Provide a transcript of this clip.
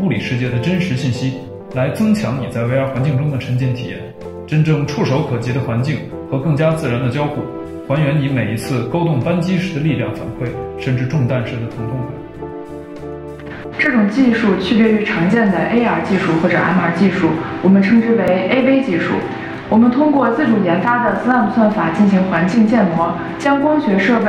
物理世界的真实信息来增强你在 VR 环境中的沉浸体验，真正触手可及的环境和更加自然的交互，还原你每一次勾动扳机时的力量反馈，甚至中弹时的疼痛感。这种技术区别于常见的 AR 技术或者 MR 技术，我们称之为 AV 技术。我们通过自主研发的 s l a m 算法进行环境建模，将光学设